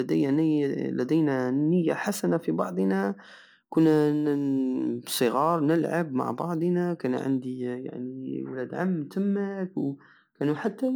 لدينا- لدينا النية حسنة في بعضنا كنا نن- صغار نلعب مع بعضنا كان عندي يعني ولاد عم تماك كانو حتى